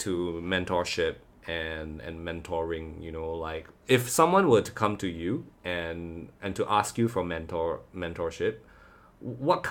to mentorship and and mentoring you know like if someone were to come to you and and to ask you for mentor mentorship what